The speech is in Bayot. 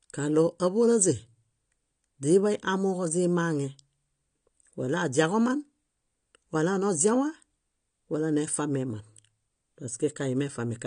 kaɭo áḃolaźe, źíḃay amooġo źimaŋe. Wala oźiaġoman, wala noźiawa, wala nefameman, paske kaimiefami